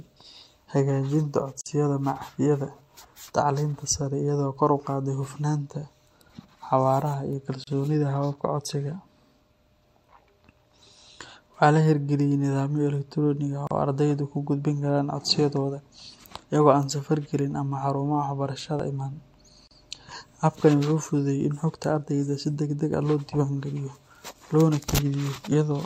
hagaajinta codsiyada machadyada tacliinta sare iyadoo kor u qaadday hufnaanta, xawaaraha, iyo kalsoonida hababka codsiga. Waxaa la hirgeliyey nidaamyo elektaroonik ah oo ardaydu ku gudbin karaan codsiyadooda iyaga oo aan safar gelin ama xarumaha waxbarashada iman. Habkani wuxuu fududeeyey in xogta ardayda si degdeg ah loo diiwaangeliyo loona kaydiyo iyadoo